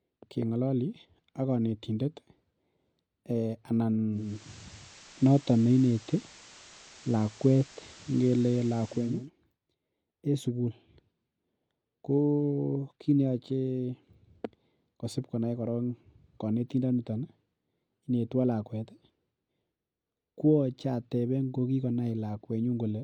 keng'ololii ak konetindet anan noton neineti lakwet ngele lakwet nyun ih en sukul ko kit neoche kosip konai korong konetindoniton ih inwtwon lakwet ih kooche ateben ngo kikonai lakwetnyun kole